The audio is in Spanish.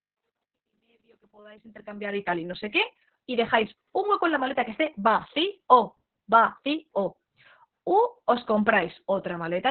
o un outfit y medio que podáis intercambiar y tal y no sé qué, y dejáis un hueco en la maleta que esté vacío, vacío u os compráis otra maleta